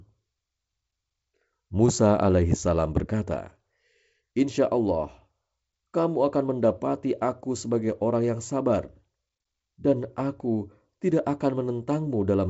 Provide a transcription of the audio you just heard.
Musa alaihissalam berkata, Insya Allah, kamu akan mendapati aku sebagai orang yang sabar, dan aku tidak akan menentangmu dalam